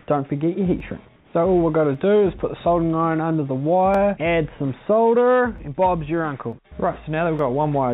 don't forget your heat shrink. So all we're gonna do is put the soldering iron under the wire, add some solder, and Bob's your uncle. Right, so now that we've got one wire